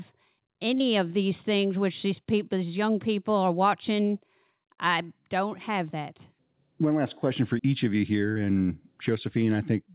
any of these things which these people, these young people are watching. I don't have that. One last question for each of you here. And Josephine, I think